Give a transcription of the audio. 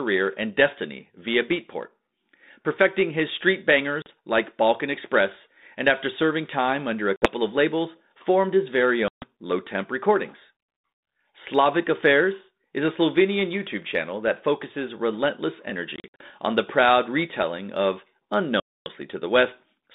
career and destiny via Beatport, perfecting his street bangers like Balkan Express, and after serving time under a couple of labels, formed his very Lowtemp recordings. Slavic Affairs is a Slovenian YouTube channel that focuses relentless energy on the proud retelling of, unknown mostly to the West,